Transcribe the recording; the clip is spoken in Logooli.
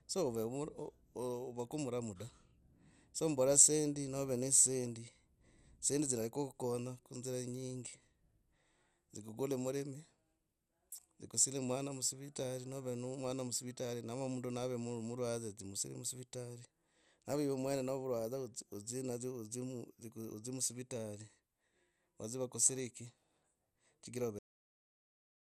so ove mundu. Ovako muramu da. sa mbora dzisendi nove ne dzisendi dzisendi azinyera kukonya kuinzira inyingi. dzigugule mulimi. dzikusile mwana musivitali nove no mwana musivitali ama mundu nave murware dzimusile musivitali ama ivi mmwene norwa odzu musivitali vadzie wakusirike chigira ove